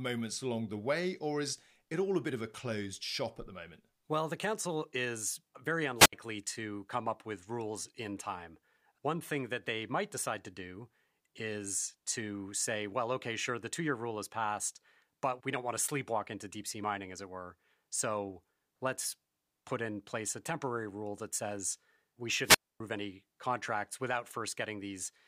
moments along the way, or is it all a bit of a closed shop at the moment? Well, the council is very unlikely to come up with rules in time. One thing that they might decide to do is to say, well, okay, sure, the two year rule is passed, but we don't want to sleepwalk into deep sea mining, as it were. So let's put in place a temporary rule that says we shouldn't approve any contracts without first getting these